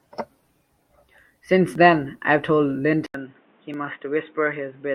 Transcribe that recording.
Since then, I’ve told Linton he must whisper his